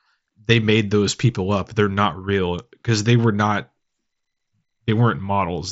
they made those people up. They're not real because they were not, they weren't models.